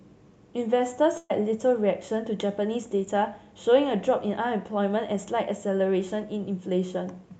investors had little reaction to Japanese data showing a drop in unemployment and slight acceleration in inflation